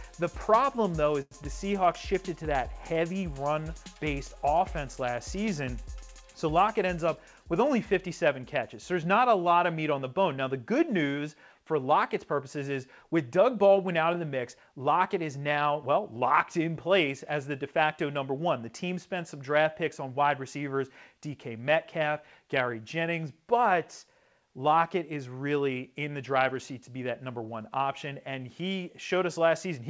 The problem, though, is the Seahawks shifted to that heavy run based offense last season. So Lockett ends up with only 57 catches. So there's not a lot of meat on the bone. Now, the good news for Lockett's purposes is with Doug Baldwin out of the mix, Lockett is now, well, locked in place as the de facto number one. The team spent some draft picks on wide receivers, DK Metcalf, Gary Jennings, but Lockett is really in the driver's seat to be that number one option. And he showed us last season he